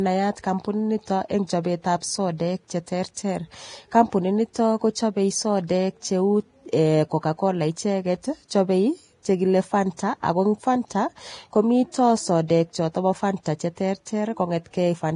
nay kampunitnito eng' chobetab sodek cheterter kampunit nito kochobei sodek cheu coca-cola icheget chobei chekile Fanta ako eng' fanta komoto sodek choto bo Fanta cheterter kong'etgei fanta